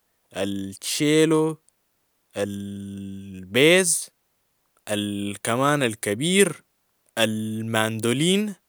الشيلو، ال- بيز، الكمان الكبير، الماندولين،